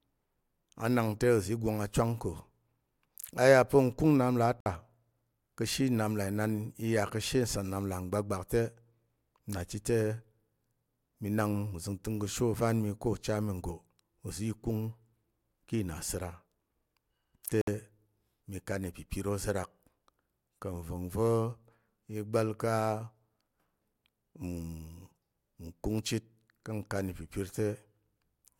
A nak te uza̱ i gwong achwang ka̱ a ya pa̱ nkung nnap nlà inan ta ka̱she nnap nlà inan i yà ka̱she nsar nnap nlà ngbakgbak te na chit te mi nak uzəngtəng ka̱she ovan mi ko ucha mi nggo ozi i kung ki nasəra te mi kan ipipir ôza̱ rak ka̱ nva̱ng va̱ i gba̱l ka̱ nkung chit ka̱ nkan ipipir te